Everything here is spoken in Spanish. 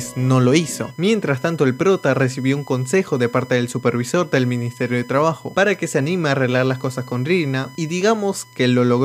no lo hizo. Mientras tanto el prota recibió un consejo de parte del supervisor del Ministerio de Trabajo, para que se anime a arreglar las cosas con Ririna y digamos que lo